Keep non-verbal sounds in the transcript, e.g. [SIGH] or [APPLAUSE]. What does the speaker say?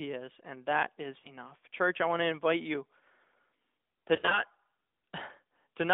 He is, and that is enough. Church, I want to invite you to not [LAUGHS] to